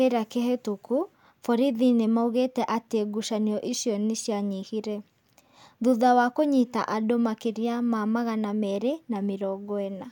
kĩrĩa kĩhĩtũku, borithi nĩ maugĩte atĩ ngucanio icio nĩ cianyihire. Thutha wa kũnyita andũ makĩria ma magana mere mĩrongo ĩna